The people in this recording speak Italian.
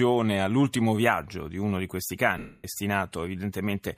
l'allusione all'ultimo viaggio di uno di questi cani, destinato evidentemente